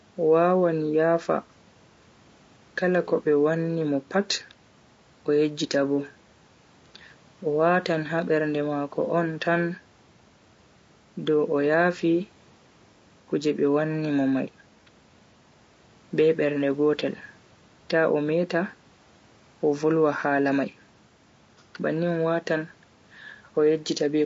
wawan yafa kala ko be wanni mo pat o yejjita bo. o watan ha bernde mako on tan dow o yafi kuje be wanni mo mai be bernde gotel ta o meta o volwa hala mai. bannin watan o yejjita be